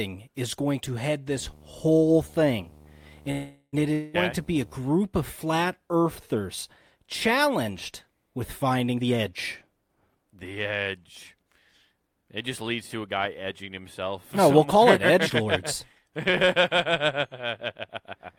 is going to head this whole thing and it is going okay. to be a group of flat earthers challenged with finding the edge. The edge. It just leads to a guy edging himself. No, somewhere. we'll call it edge lords. Kyrie...